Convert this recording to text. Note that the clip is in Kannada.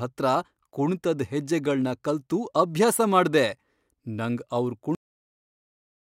ಹತ್ರ ಕುಣ್ತದ್ ಹೆಜ್ಜೆಗಳ್ನ ಕಲ್ತು ಅಭ್ಯಾಸ ಮಾಡ್ದೆ, ನಂಗ್ ಅವ್ರ್ ತುಂಬಾನೇ